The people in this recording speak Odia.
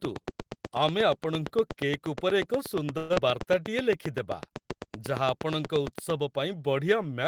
ଆମେ ଆପଣଙ୍କ କେକ୍ ଉପରେ ଏକ ସୁନ୍ଦର ବାର୍ତ୍ତାଟିଏ ଲେଖିଦେବା, ଯାହା ଆପଣଙ୍କ ଉତ୍ସବ ପାଇଁ ବଢ଼ିଆ